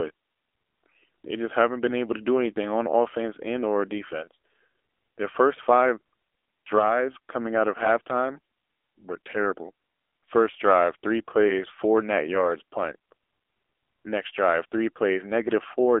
they just haven't been able to do anything on offense and or defense. Their first five drives coming out of halftime were terrible. First drive, three plays, four net yards, punt. Next drive, three plays, negative four